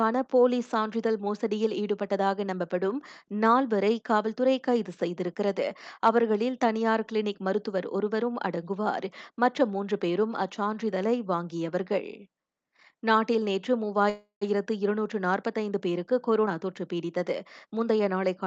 போலி சான்றிதழ் மோசடியில் ஈடுபட்டதாக நம்பப்படும் நால்வரை காவல்துறை கைது செய்திருக்கிறது அவர்களில் தனியார் கிளினிக் மருத்துவர் ஒருவரும் அடங்குவார் மற்ற மூன்று பேரும் அச்சான்றிதழை வாங்கியவர்கள் நாட்டில் நேற்று மூவாயிரத்து இருநூற்று நாற்பத்தைந்து பேருக்கு கொரோனா தொற்று பீடித்தது முந்தைய நாளை